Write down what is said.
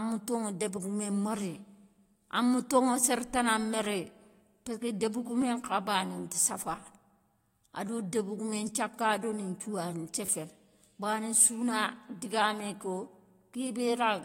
ama tonŋo débégoumé méréyé, ama tonŋo séré tana méréyé, passkeu débégoumé nkha bané nti safana, ado débégoumé nthiakadoni nthiou yani nthiéféné, banéssou na digamé ko, kébé raga